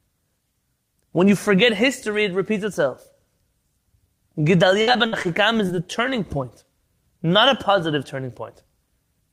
When you forget history, it repeats itself. Gedaliah ben Achikam is the turning point, not a positive turning point